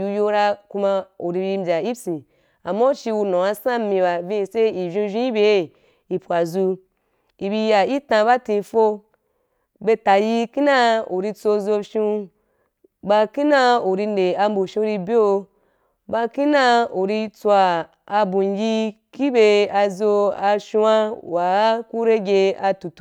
ayo ra kuma u ri bi mbya ki oyin ama u chi a wuru san mi ba sai in vyou vyou ki byei sai in pwadzu i bi yo ki tan ba tin afoo bye ta yi kimde ii ri tsi azi avyou ba kimde u ri nde ambu vyou ri byeu ba kinde u ri tswa a bumgi ki be azou avyoua wa ku rege a tutu